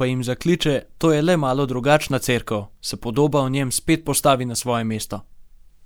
pa jim zakliče: "To je le malo drugačna cerkev," se podoba o njem spet postavi na svoje mesto.